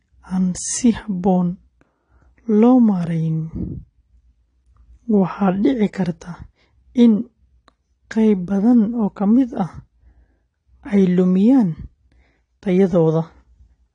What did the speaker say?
aan si habboon loo maarayn, waxaa dhici karta in qayb badan oo ka mid ah ay lumiyaan tayadooda